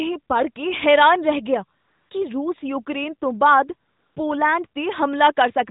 ਇਹ ਪੜ੍ਹ ਕੇ ਹੈਰਾਨ ਰਹਿ ਗਿਆ ਕੀ ਰੂਸ ਯੂਕਰੇਨ ਤੋਂ ਬਾਅਦ ਪੋਲੈਂਡ 'ਤੇ ਹਮਲਾ ਕਰ